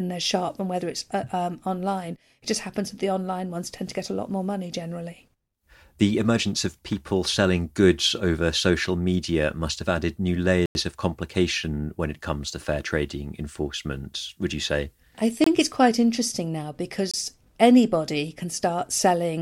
in their shop, and whether it's uh, um, online. It just happens that the online ones tend to get a lot more money generally. The emergence of people selling goods over social media must have added new layers of complication when it comes to fair trading enforcement, would you say? I think it's quite interesting now because anybody can start selling